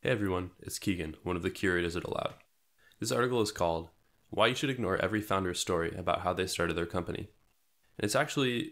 Hey everyone, it's Keegan, one of the curators at Aloud. This article is called Why You Should Ignore Every Founder's Story About How They Started Their Company. And it's actually